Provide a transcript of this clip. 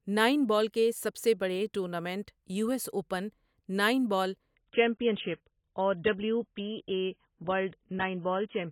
nine ball کے سب سے بڑے tournament U S open nine ball championship اور W P A world nine ball champion